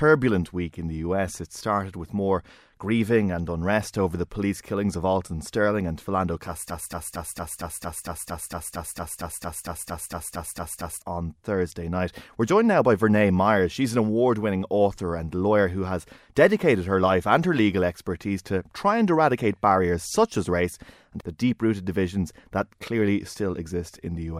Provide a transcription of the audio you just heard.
turbulent week in the US. It started with more grieving and unrest over the police killings of Alton Sterling and Philando Castile, on Thursday night. We're joined now by Verna Myers. She's an award winning author and lawyer who has dedicated her life and her legal expertise to try and eradicate barriers such as race and the deep rooted divisions that clearly still exist in the US.